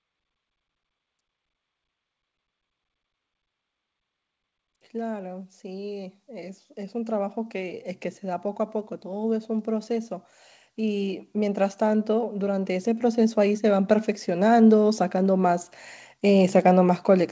Claro, sí, es, es un trabajo que, eh, que se da poco a poco, todo es un proceso. Y mientras tanto, durante ese proceso ahí se van perfeccionando, sacando más, eh, sacando más